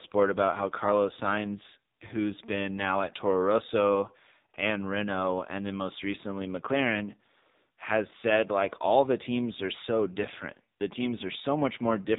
Autosport about how Carlos Sainz, who's been now at Toro Rosso and Renault and then most recently McLaren, has said like all the teams are so different. The teams are so much more different